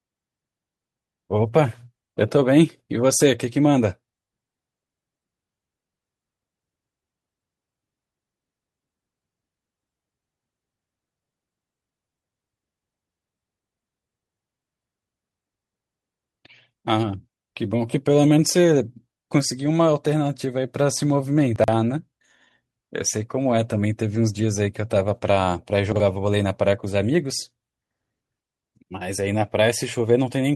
Opa, eu tô bem. E você, o que que manda? Ah, que bom que pelo menos você conseguiu uma alternativa aí pra se movimentar, né? Eu sei como é também. Teve uns dias aí que eu tava pra, pra ir jogar vôlei na praia com os amigos, mas aí na praia, se chover, não tem nem